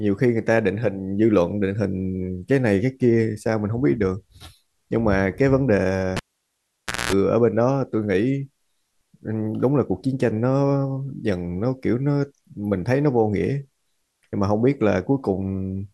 nhiều khi người ta định hình dư luận định hình cái này cái kia sao mình không biết được nhưng mà cái vấn đề sự ở bên đó tôi nghĩ ừ, đúng là cuộc chiến tranh nó dần nó kiểu nó mình thấy nó vô nghĩa nhưng mà không biết là cuối cùng